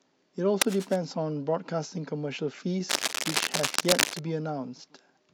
it also depends on the broadcasting commercial fees which have yet to be announced